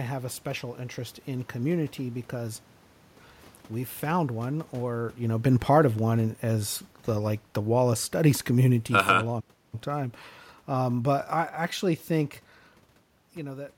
have a special interest in community because we've found one or, you know, been part of one as the like the Wallace Studies community uh-huh. for a long time. Um, but I actually think, you know, that,